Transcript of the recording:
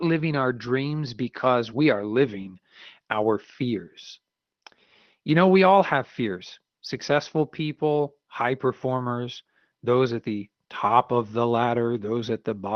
living our dreams because we are living our fears. You know, we all have fears successful people, high performers, those at the top of the ladder, those at the